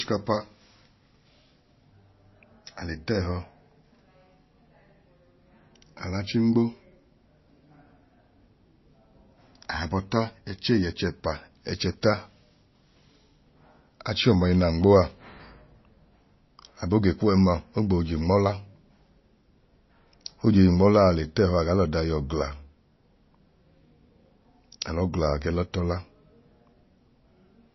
h'ochikapa ale t'ẹhọ alachi nmo aha bọọ ta ẹchei ẹchẹpa ẹchẹta achi ọma ẹnaa nmoaa aboo gekwu ẹẹma ogboo je nmọla, oje nmọlaa ale tẹẹhọ agaa l'ọdaiyọ gla alọ gla ake lọ tọla